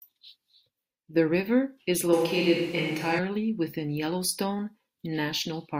The river is located entirely within Yellowstone National